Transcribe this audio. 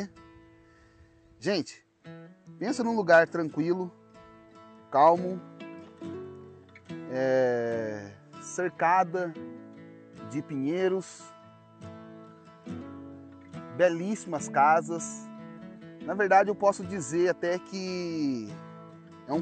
Gente, pensa num lugar tranquilo, calmo, é, cercada de pinheiros, belíssimas casas. Na verdade, eu posso dizer até que é um